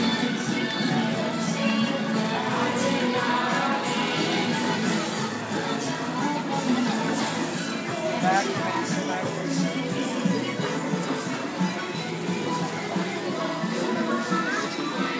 back.